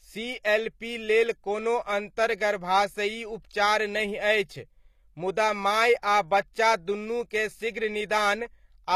CLP लेल कोनो अन्तर्गर्भाशयी उपचार नहि अछि मुदा माय आ बच्चा दूनूकेँ शीघ्र निदान